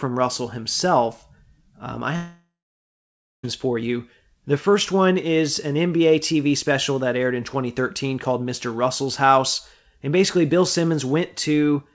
from Russell himself, um, I for you. The first one is an NBA TV special that aired in 2013 called Mr. Russell's House. And basically, Bill Simmons went to